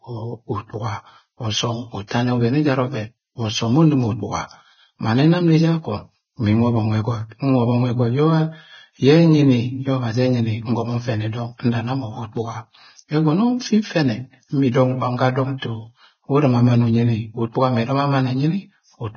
ukpuga ukpuga osom utani ọvẹn ej ara ọvẹn wa ọsọm unim ukpuga. Ma ne nam nnẹ je akạng. Mi nwọbọ awa egot. Nwọbọ nwa egọt ye enyini, yẹ ọbazi ẹnyini ngọmọ ntene ndana mo wa ukpuga. Nfi nfene nbi dong gwang ga dong nto we urima mann unyini. Ukpuga mẹ erima mann enyini?